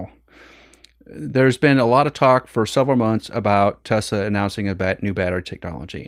there's been a lot of talk for several months about Tesla announcing a new battery technology,